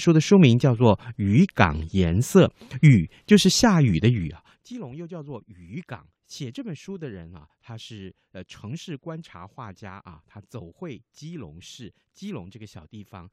书的书名叫做《渔港颜色》，“雨就是下雨的“雨”啊。基隆又叫做渔港。写这本书的人啊，他是呃城市观察画家啊，他走会基隆市，基隆这个小地方，